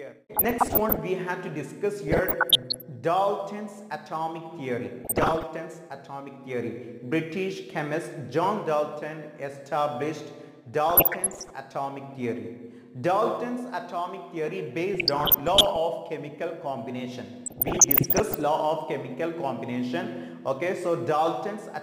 Clear. Next one we have to discuss here Dalton's atomic theory. Dalton's atomic theory. British chemist John Dalton established Dalton's atomic theory. Dalton's atomic theory based on law of chemical combination. We discuss law of chemical combination. Okay, so Dalton's